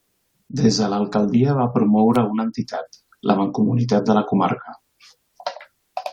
Des de l'alcaldia va promoure una entitat, la Mancomunitat de la comarca.